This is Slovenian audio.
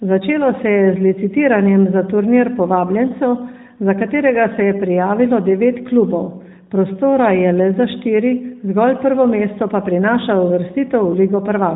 Začelo se je z licitiranjem za turnir povabljencev, za katerega se je prijavilo devet klubov, prostora je le za štiri, zgolj prvo mesto pa prinaša uvrstitev v ligo prvakov.